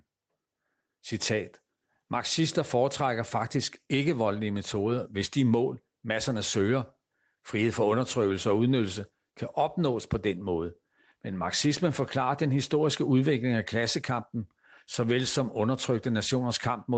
Citat. Marxister foretrækker faktisk ikke-voldelige metoder, hvis de mål, masserne søger, frihed for undertrykkelse og udnyttelse, kan opnås på den måde. Men marxismen forklarer den historiske udvikling af klassekampen såvel som undertrykte nationers kamp mod